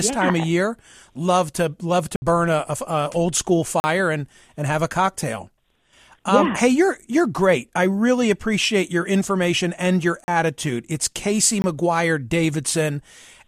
yeah. time of year, love to love to burn a, a, a old school fire and and have a cocktail. Um, yeah. Hey, you're you're great. I really appreciate your information and your attitude. It's Casey McGuire Davidson,